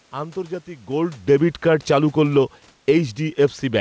আন্তর্জাতিক gold debit card চালু করল, H D, F C bank